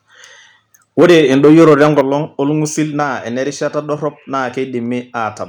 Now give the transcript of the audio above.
Ore endoyioroto engolon olng'usil naa enerishata dorrop naa keidimi aatabak.